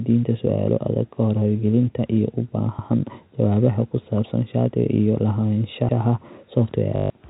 weydiinta su'aalo adag ka hor hirgelinta, iyo u baahan jawaabaha ku saabsan shatiga iyo lahaanshaha software.